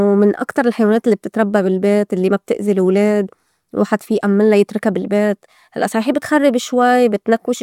من أكتر الحيوانات الّي بتتربّى بالبيت الّي ما بتأزي الولاد الواحد في يأمّنلا يتركا بالبيت هلّئ صحيح بتخرّب شوي بتنكوش